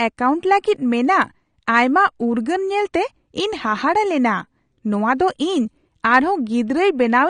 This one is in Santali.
ᱟᱜ ᱮᱠᱟᱣᱩᱱᱴ ᱞᱟᱹᱜᱤᱫ ᱢᱮᱱᱟᱜ ᱟᱭᱢᱟ ᱩᱨᱜᱟᱹᱱ ᱧᱮᱞᱛᱮ ᱤᱧ ᱦᱟᱦᱟᱲᱟ ᱞᱮᱱᱟ ᱾ ᱱᱚᱶᱟᱫᱚ ᱤᱧ ᱟᱨᱦᱚᱸ ᱜᱤᱫᱽᱨᱟᱹᱭ ᱵᱮᱱᱟᱣᱤᱧ